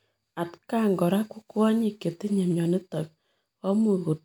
Atkaang koraa ko kwonyik chetinyee mionitok komuuch